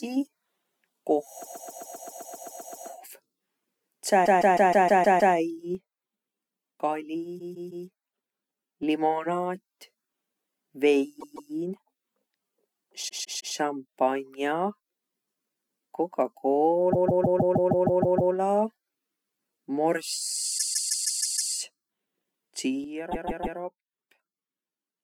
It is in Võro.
kohv, tsäi, kali, limonaat, vein, šampanja, Coca Cola, morss, tsiirop,